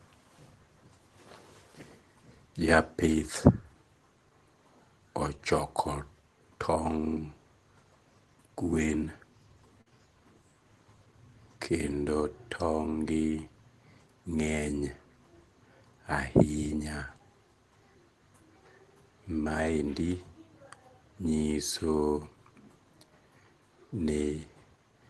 Japith ochoko tong' gwen, kendo tong' gi ng'eny ahinya, maendi nyiso ni